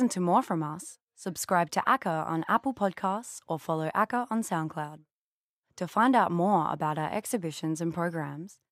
to more from us, subscribe to ACCA on Apple Podcasts or follow ACCA on SoundCloud. To find out more about our exhibitions and programs,